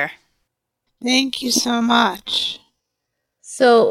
Thank you so much. So